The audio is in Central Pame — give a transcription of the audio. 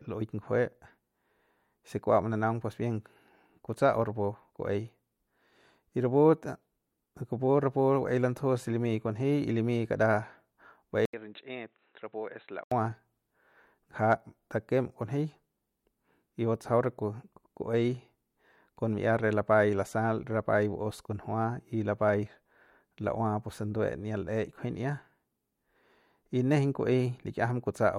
luuik ngujue se kua mananaung pues bien kutsa'au rapu ku'uey y rapu ta kupu rapu baey landu'ju se limi kunji y limy kara ba'ey rinch'it rapu es la'ua nja takem kunjiy batsajau re ku ku'uey kon mi'ia re lapay lasal rapai ba'us kunjua y lapay la'ua rapuse n'iat l'eyk kunji'ia nejeiñ ku'uey likiajam kutsa'u.